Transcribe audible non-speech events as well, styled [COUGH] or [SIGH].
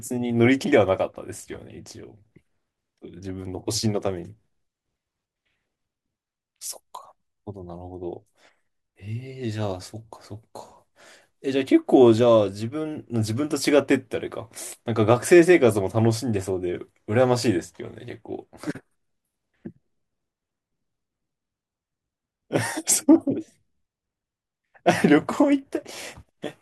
別に乗り気ではなかったですよね、一応。自分の保身のために。そっか。なるほど、なるほど。ええじゃあ、そっか、そっか。え、じゃあ結構、じゃあ、自分、自分と違ってってあれか。なんか学生生活も楽しんでそうで、羨ましいですけどね、結構。[LAUGHS] そうですあ [LAUGHS] 旅行行った。い